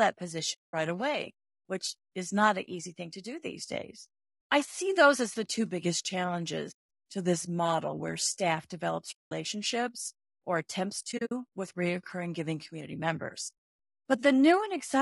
that position right away, which is not an easy thing to do these days. I see those as the two biggest challenges to this model where staff develops relationships or attempts to with reoccurring giving community members. But the new and exciting